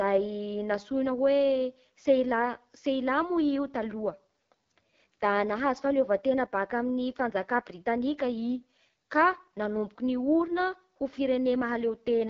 izay nantsoina hoe Ceyla- Ceyla moa i io taloha da nahazo fahaleovan-tena baka amin'ny fanjakà britanika i ka nanomboky nihorina ho firene mahaleo tena.